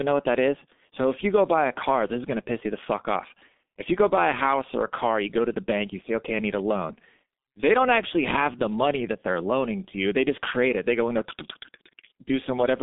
know what that is? So if you go buy a car, this is going to piss you the fuck off. If you go buy a house or a car, you go to the bank, you say, okay, I need a loan. They don't actually have the money that they're loaning to you. They just create it. They go in do some whatever